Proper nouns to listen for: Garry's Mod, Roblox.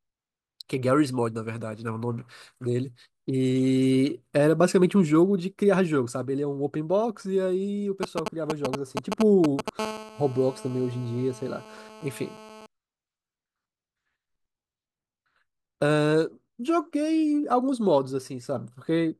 que é Garry's Mod, na verdade, né, o nome dele. E era basicamente um jogo de criar jogo, sabe? Ele é um open box e aí o pessoal criava jogos assim, tipo Roblox também hoje em dia, sei lá. Enfim, ah, joguei alguns modos assim, sabe? Porque